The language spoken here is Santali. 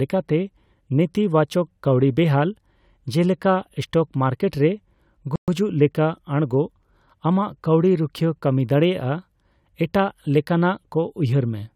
ᱞᱮᱠᱟᱛᱮ ᱱᱮᱛᱤᱵᱟᱪᱚᱠ ᱠᱟᱣᱰᱤ ᱵᱮᱦᱟᱞ, ᱡᱮᱞᱮᱠᱟ ᱮᱥᱴᱚᱠ ᱢᱟᱨᱠᱮᱴᱨᱮ ᱜᱩᱡᱩᱜ ᱞᱮᱠᱟ ᱟᱲᱜᱚ, ᱟᱢᱟᱜ ᱠᱟᱣᱰᱤ ᱨᱩᱠᱷᱟᱹᱭᱟᱹ ᱠᱟᱹᱢᱤ ᱫᱟᱲᱮᱭᱟᱼᱟ ᱮᱴᱟᱜ ᱞᱮᱠᱟᱱᱟᱜ ᱠᱚ ᱩᱭᱦᱟᱹᱨ ᱢᱮ ᱾